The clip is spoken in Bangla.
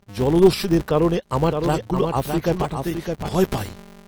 জলদস্যুদের কারণে আমার ট্রাকগুলো আফ্রিকায় পাঠাতে ভয় পাই।